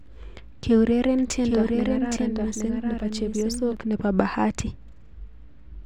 Keureren tiendo nekararan mising' nebo chepyosok nebo Bahati